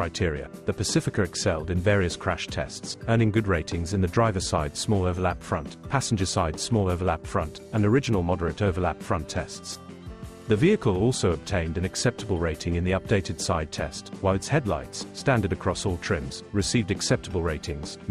criteria, the Pacifica excelled in various crash tests, earning good ratings in the driver-side small overlap front, passenger-side small overlap front, and original moderate overlap front tests. The vehicle also obtained an acceptable rating in the updated side test, while its headlights, standard across all trims, received acceptable ratings,